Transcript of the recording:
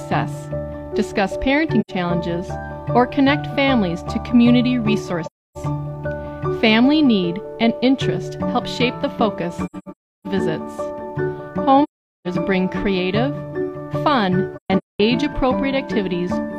success, discuss parenting challenges, or connect families to community resources. Family need and interest help shape the focus of the visits. Home bring creative, fun, and age appropriate activities